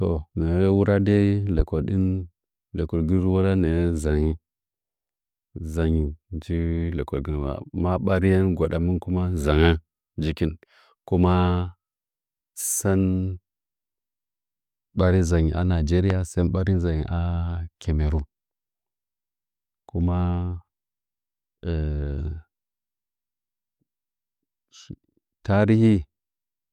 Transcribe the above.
To nɚɚ wura dai lɚkoɗin lɚkoɗin ngɨ wura nɚɚ nza nyin nzanyi nji tekoɗgɚn wa ma tor iye gwadamɨh kuma nzangɚ njikɨh kuma sɚn ɓari nzayi a nageria sɚn ɓari nzayi a sɚn ɓari nzayi kemo rim kuma tarihi